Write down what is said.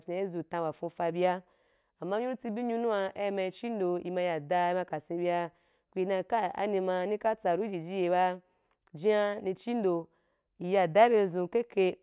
kafia i zu tan wa fuufa bia ama nyunu atsibi nyunu ai ma chi ndo i ma ya da i ma ka sen bia ku i dan kai ami ma ni ka tsaru i jiji ye ba jia ni chi i ndo i ya da i bye zun kaí kaí